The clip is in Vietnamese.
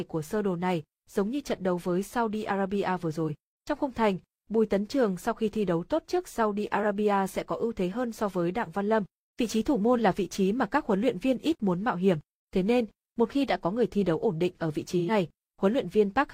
của sơ đồ này, giống như trận đấu với Saudi Arabia vừa rồi. Trong khung thành, Bùi Tấn Trường sau khi thi đấu tốt trước Saudi Arabia sẽ có ưu thế hơn so với Đặng Văn Lâm. Vị trí thủ môn là vị trí mà các huấn luyện viên ít muốn mạo hiểm. Thế nên, một khi đã có người thi đấu ổn định ở vị trí này, huấn luyện viên Park